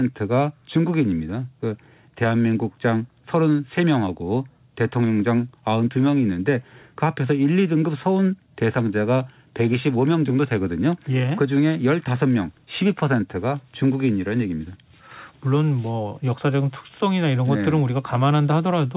중국인입니다. 그 대한민국장 33명하고 대통령장 92명이 있는데 그 앞에서 1, 2등급 서훈 대상자가 125명 정도 되거든요. 예. 그중에 15명, 12%가 중국인이라는 얘기입니다. 물론 뭐 역사적인 특성이나 이런 네. 것들은 네. 우리가 감안한다 하더라도